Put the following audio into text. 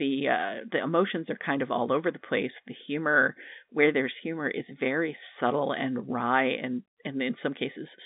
the uh, the emotions are kind of all over the place. The humor, where there's humor, is very subtle and wry and and in some cases